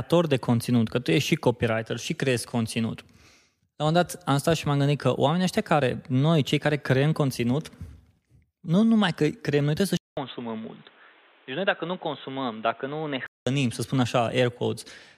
de conținut, că tu ești și copywriter și creezi conținut, la un dat am stat și m-am gândit că oamenii ăștia care, noi, cei care creăm conținut, nu numai că creăm, noi trebuie să și consumăm mult. Deci noi dacă nu consumăm, dacă nu ne hrănim, să spun așa, air quotes,